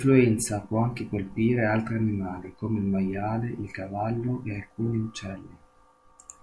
L'influenza può anche colpire altri animali come il maiale, il cavallo e alcuni uccelli.